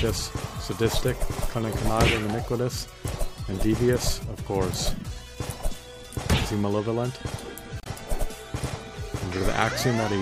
sadistic, cunning, conniving, iniquitous, and devious? Of course. Is he malevolent? the axiom that he